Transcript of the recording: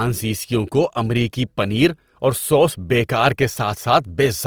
فرانسیسیوں کو امریکی پنیر اور سوس بیکار کے ساتھ ساتھ بے